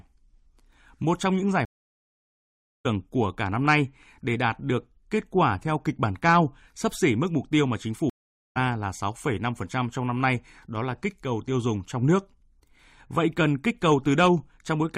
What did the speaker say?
Một trong những giải trưởng của cả năm nay để đạt được kết quả theo kịch bản cao, sắp xỉ mức mục tiêu mà chính phủ ra là 6,5% trong năm nay, đó là kích cầu tiêu dùng trong nước. Vậy cần kích cầu từ đâu trong bối